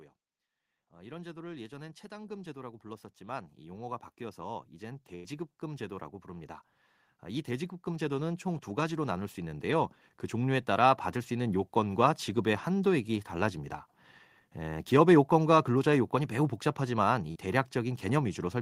어, 이런 제도를 예전엔 체당금 제도라고 불렀었지만 용어가 바뀌어서 이젠 대지급금 제도라고 부릅니다. 아, 이 대지급금 제도는 총 두 가지로 나눌 수 있는데요. 그 종류에 따라 받을 수 있는 요건과 지급의 한도액이 달라집니다. 기업의 요건과 근로자의 요건이 매우 복잡하지만 이 대략적인 개념 위주로